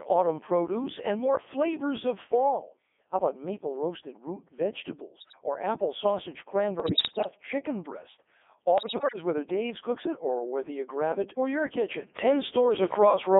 autumn produce and more flavors of fall. How about maple roasted root vegetables or apple sausage cranberry stuffed chicken breast? All yours, whether Dave's cooks it or whether you grab it for your kitchen. 10 stores across